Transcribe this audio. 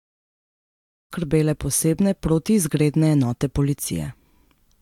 Za varnost so skrbele posebne protiizgredne enote policije.